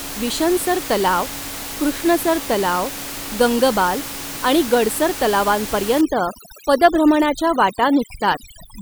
विशनसर तलाव, कृष्णसर तलाव, गंगबाल आणि गडसर तलावांपर्यंत पदभ्रमणाच्या वाटा निघतात,